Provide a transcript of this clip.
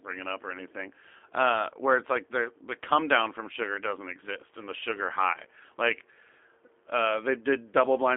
bring it up or anything. Uh, where it's like the the come down from sugar doesn't exist, and the sugar high. Like uh, they did double blind